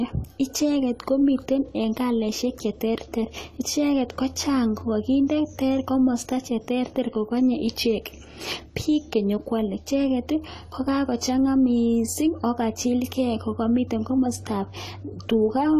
Icheket komitei eng colaishek che terter. Icheket ko chang kikinde eng komosta che terter kokanye ichek bik che nyekoalei . Icheket ko kakochanga mising ako kachilgei, ako kamitei komostap tuga